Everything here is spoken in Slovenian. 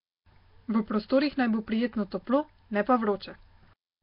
V prostorih naj bo prijetno toplo, ne pa vroče.